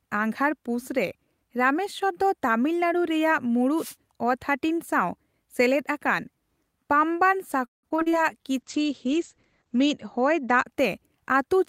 ᱟᱜᱷᱟᱲᱼᱯᱩᱥ ᱨᱮ, ᱨᱟᱢᱮᱥᱥᱚᱨ ᱫᱚ ᱛᱟᱢᱤᱞᱱᱟᱲᱩ ᱨᱮᱭᱟᱜ ᱢᱩᱲᱩᱫ ᱚᱛᱼᱦᱟᱹᱴᱤᱧ ᱥᱟᱣ ᱥᱮᱞᱮᱫ ᱟᱠᱟᱱ ᱯᱟᱢᱵᱟᱱ ᱥᱟᱸᱠᱚ ᱨᱮᱭᱟᱜ ᱠᱤᱪᱷᱤ ᱦᱤᱸᱥ ᱢᱤᱫ ᱦᱚᱭ ᱫᱟᱜᱽ ᱛᱮ ᱟᱛᱩ